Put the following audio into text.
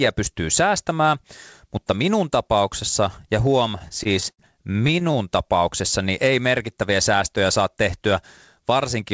pystyy säästämään, mutta minun tapauksessa, ja huom siis minun tapauksessani ei merkittäviä säästöjä saa tehtyä, varsinkin